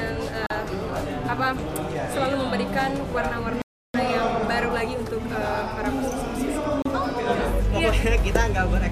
dan uh, apa selalu memberikan warna-warna yang baru lagi untuk uh, para musisi pokoknya yeah. kita nggak